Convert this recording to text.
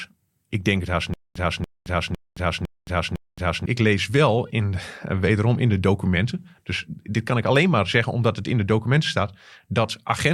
Ik denk het haast niet, ik lees wel in, eh, wederom in de documenten. Dus dit kan ik alleen maar zeggen omdat het in de documenten staat. Dat